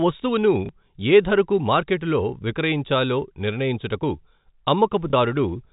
వస్తువును ఏ ధరకు మార్కెటులో విక్రయించాలో నిర్ణయించుటకు అమ్మకపుదారుడు